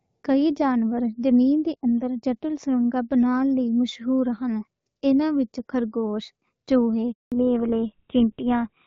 کجھ جانور زمین دے اندر اپنی سرنگاں بنانے لئی مشہور ہن۔ ایناں وچ خرگوش، چوہے، نیولے، چیونٹیاں،